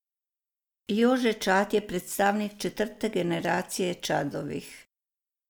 Jože Čad je predstavnik četrte generacije Čadovih.